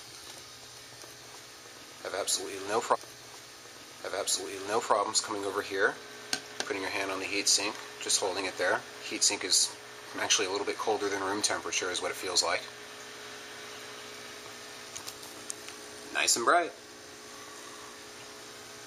I have absolutely no problems coming over here, putting your hand on the heatsink, just holding it there. Heatsink is actually a little bit colder than room temperature is what it feels like. Nice and bright.